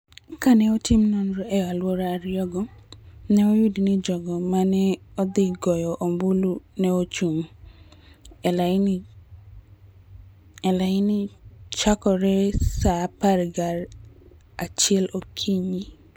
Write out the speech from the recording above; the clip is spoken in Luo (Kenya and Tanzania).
Ka ne otim nonro e alwora ariyogo, ne oyudo ni jogo ma ne odhi goyo ombulu ne ochung� e laini chakore saa apar gi achiel okinyi.